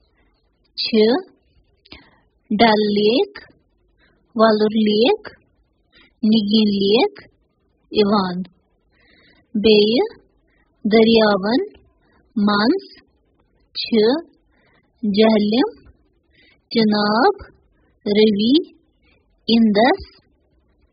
Metre. جھیل۔ ڈَل جیٖل، وولر جیٖل، پینگونگ تسو، چِلِکا جیٖل۔ دٔریاو: گنگا، برہم پُتر، سندھ گوداوری ، کرشنا ، جمنا تہٕ